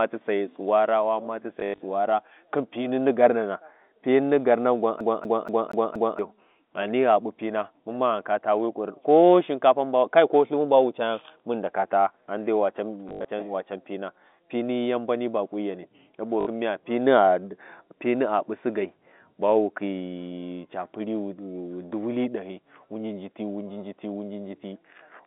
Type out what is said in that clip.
bayawu